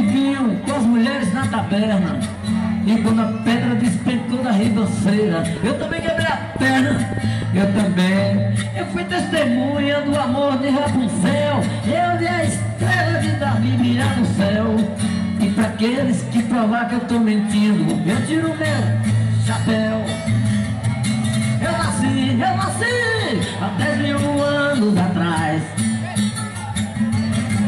vinho com as mulheres na taberna e a Pedra despeitou da ribanceira Eu também quebrei a perna Eu também Eu fui testemunha do amor de Rapunzel Eu vi a estrela de Davi mirar no céu E para aqueles que provar que eu tô mentindo Eu tiro o meu chapéu Eu nasci, eu nasci Há 10 mil anos atrás